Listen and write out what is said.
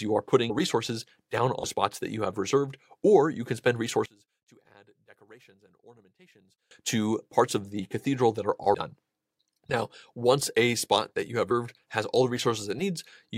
you are putting resources down onto spots that that you have reserved, or you can spend resources to add decorations and ornamentations to parts of the cathedral that are already done. Now, once a spot that you have reserved has all the resources it needs,